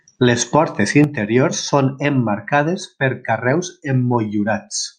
Les portes interiors són emmarcades per carreus emmotllurats.